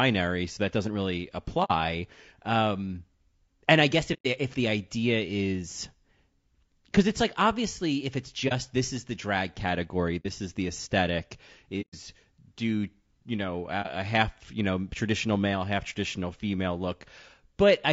non-binary, so that doesn't really apply. Um, and I guess if the if the idea is because it's like obviously if it's just this is the drag category, this is the aesthetic is do you know a, a half you know traditional male, half traditional female look. But I